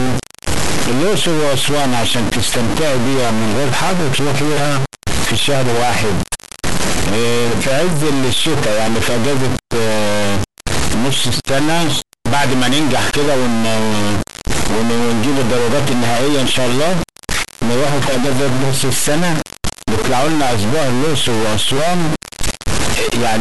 الأقصر وأسوان عشان تستمتعي بيها من غير حر تروحيها في شهر واحد آه، في عز الشتاء يعني في أجازة آه، نص السنة بعد ما ننجح كده ون... ون... ونجيب الدرجات النهائية إن شاء الله نروحوا في أجازة نص السنة نطلعوا لنا أسبوع الأقصر وأسوان يعني